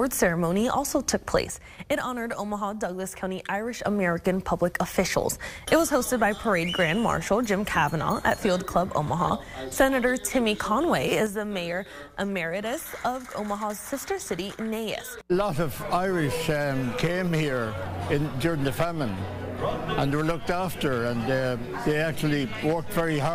ceremony also took place. It honored Omaha Douglas County Irish American public officials. It was hosted by Parade Grand Marshal Jim Cavanaugh at Field Club Omaha. Senator Timmy Conway is the mayor emeritus of Omaha's sister city, Naas. A lot of Irish um, came here in, during the famine and they were looked after and uh, they actually worked very